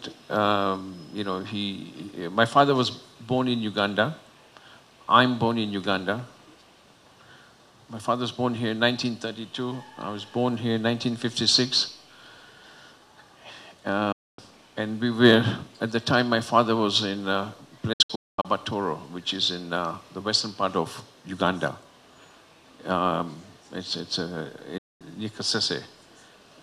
um, you know, he, my father was born in Uganda. I'm born in Uganda. My father was born here in 1932. I was born here in 1956. Um, and we were, at the time, my father was in a place called Kabatoro, which is in uh, the western part of Uganda. Um, it's, it's a, it, Nikasese.